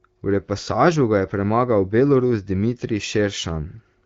V repasažu ga je premagal Belorus Dimitrij Šeršan.